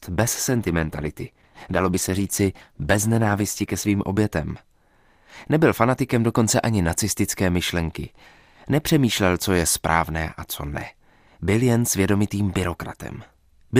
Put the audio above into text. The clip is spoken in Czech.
bez sentimentality, dalo by se říci bez nenávisti ke svým obětem. Nebyl fanatikem dokonce ani nacistické myšlenky. Nepřemýšlel, co je správné a co ne. Byl jen svědomitým byrokratem.